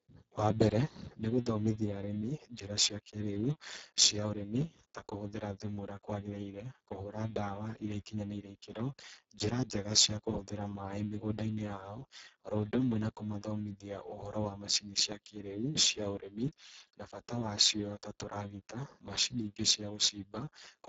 Wa mbere, nĩ gũthomithia arĩmi njĩra cia kĩrĩu, cia ũrĩmi ta kũhũthĩra thumu urĩa kwaagĩrĩire, kũhũra ndawa irĩa ikinyanĩire ikĩro, njĩra njega cia kũhũthĩra maĩ mĩgũnda-inĩ yao, oro ũndũ ũmwe na kũmathomithia ũhoro wa macini cia kĩrĩu cia ũrĩmi. Na bata wacio ta tũragita, macini ingĩ cia gũcimba,